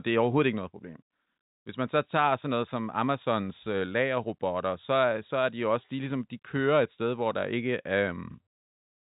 det er overhovedet ikke noget problem. Hvis man så tager sådan noget som Amazons øh, lagerrobotter, så, så er de også, de, ligesom, de kører et sted, hvor der ikke øh,